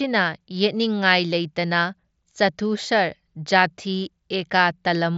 ꯑꯁꯤꯅ ꯌꯦꯠꯅꯤꯡꯉꯥꯢ ꯂꯩꯇꯅ ꯆꯊꯨꯁ꯭ꯔ ꯖꯥꯊꯤ ꯑꯦꯀꯥ ꯇꯂꯝ